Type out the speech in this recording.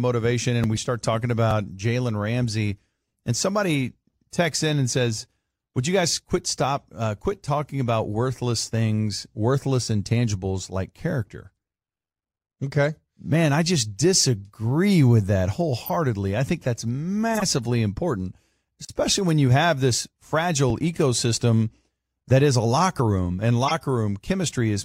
motivation? And we start talking about Jalen Ramsey, and somebody texts in and says, "Would you guys quit stop uh, quit talking about worthless things, worthless intangibles like character?" Okay, man, I just disagree with that wholeheartedly. I think that's massively important, especially when you have this fragile ecosystem that is a locker room, and locker room chemistry is